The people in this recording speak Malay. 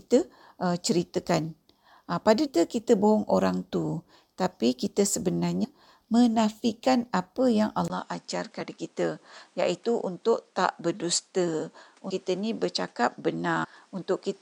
kita uh, ceritakan. Uh, pada kita kita bohong orang tu, tapi kita sebenarnya menafikan apa yang Allah ajarkan pada kita iaitu untuk tak berdusta kita ni bercakap benar untuk kita